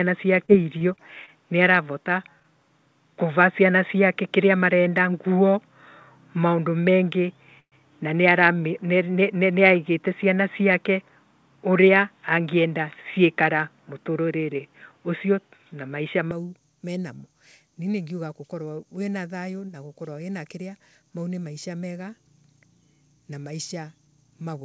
ciake irio niaravota kuva ciana ciake kiria marenda nguo na maundu mengi na niagite ciana ciake uria angena ciakire atorori ucio na maisha mau menamo ni ningeuga wina thayo na maisha mega ma